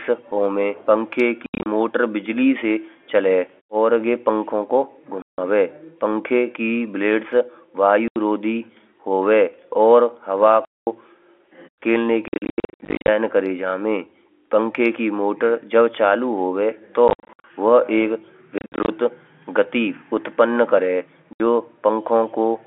होवे, पंखे की मोटर बिजली से चले और गे पंखो को घुमावे। पंखे की ब्लेड्स वायुरोधी होवे और हवा किलने के लिए डिजाइन करे जावे। पंखे की मोटर जब चालू होवे तो वह एक विध्रुत गति उत्पन्न करे जो पंखो को